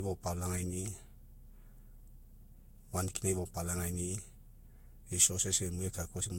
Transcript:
au fopalagaini'i, kinai fopalagaini'i. emuai ekae koa, sama